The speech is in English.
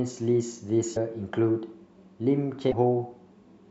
list this year include Lim Cheng Hoe